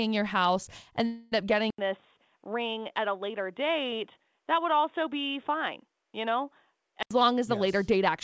your house, and up getting this ring at a later date, that would also be fine, you know, as long as the yes. later date actually